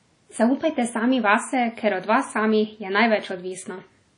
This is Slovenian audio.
Zaupajte sami vase, ker od vas samih je največ odvisno.